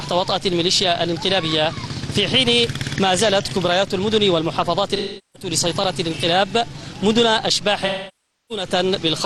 تحت وطأة الميليشيا الانقلابية في حين ما زالت كبريات المدن والمحافظات لسيطرة الانقلاب مدن أشباح مسكونة بالخوف